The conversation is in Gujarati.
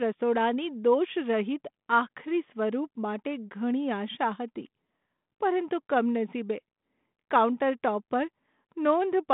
રસોડાની દોષરહિત આખરી સ્વરૂપ માટે ઘણી આશા હતી, પરંતુ કમનસીબે, કાઉન્ટરટૉપ પર નોંધપાત્ર